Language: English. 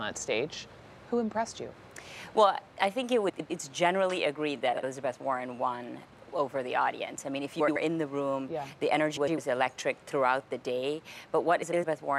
that stage. Who impressed you? Well, I think it would. It's generally agreed that Elizabeth Warren won over the audience. I mean, if you were in the room, yeah. the energy was electric throughout the day. But what Elizabeth Warren